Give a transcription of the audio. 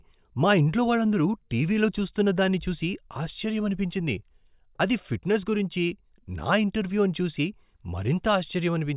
మా ఇంట్లో వాళ్ళందరూ టీవీలో చూస్తున్న దాన్ని చూసి ఆశ్చర్యమనిపించింది, అది ఫిట్నెస్ గురించి నా ఇంటర్వ్యూ అని చూసి మరింత ఆశ్చర్యమనిపించింది!